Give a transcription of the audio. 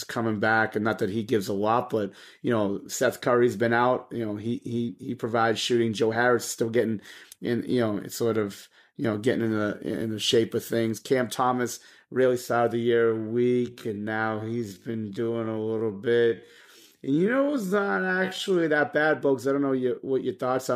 coming back, and not that he gives a lot, but you know, Seth Curry's been out. You know, he he he provides shooting. Joe Harris is still getting in. You know, it's sort of you know, getting in the in the shape of things. Cam Thomas really started the year weak, and now he's been doing a little bit. And you know, it's not actually that bad, folks. I don't know what your thoughts are.